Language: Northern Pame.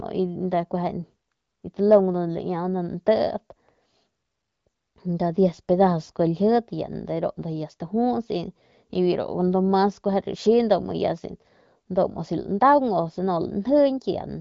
mu biu ki talung ni laiau nda ntit nda 10 pedazos sku laljit de ru ndujuy nda stajust de ru ndujuy y ru raxi ndu si landaung u lanjiñk.